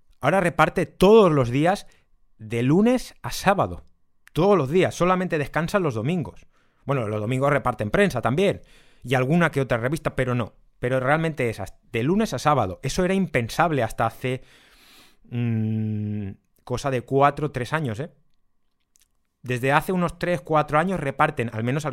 Ahora reparte todos los días de lunes a sábado. Todos los días, solamente descansan los domingos. Bueno, los domingos reparten prensa también y alguna que otra revista, pero no. Pero realmente esas, de lunes a sábado. Eso era impensable hasta hace mm, cosa de 4 o 3 años, ¿eh? Desde hace unos 3, 4 años reparten, al menos a